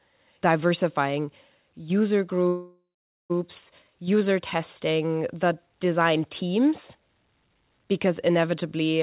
diversifying user groups, user testing, the design teams, because inevitably